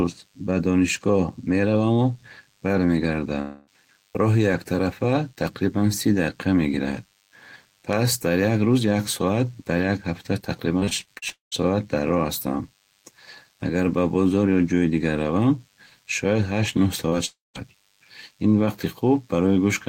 рӯз ба донишгоҳ мераваму бармегардам. Роҳи яктарафа тақрибан 30 дақиқа мегирад. Пас, дар як рӯз як соат, дар як ҳафта тақрибан 6 соат дар роҳ ҳастам. Агар ба бозор ё ҷойи дигар равам, шояд ҳашт нуҳ соат шавад. Ин вақти хуб барои гӯш